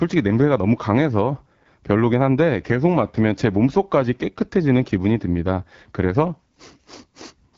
솔직히 냄새가 너무 강해서 별로긴 한데 계속 맡으면 제 몸속까지 깨끗해지는 기분이 듭니다. 그래서